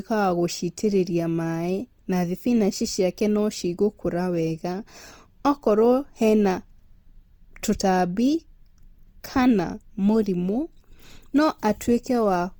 wa gũcitĩrĩria maĩ na thibinaci ciake no cigũkũra wega, okorwo hena tũtambi kana mũrimũ no atuĩke wa